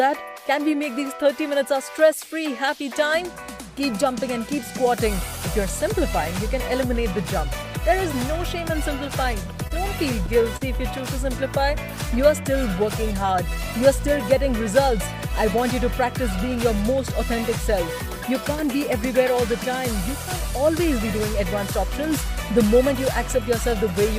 that? Can we make these 30 minutes a stress free, happy time? Keep jumping and keep squatting. If you're simplifying, you can eliminate the jump. There is no shame in simplifying. Don't feel guilty if you choose to simplify. You are still working hard. You are still getting results. I want you to practice being your most authentic self. You can't be everywhere all the time. You can't always be doing advanced options. The moment you accept yourself the way